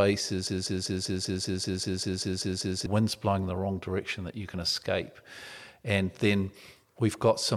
spaces, wind's blowing the wrong direction that you can escape. And then we've got some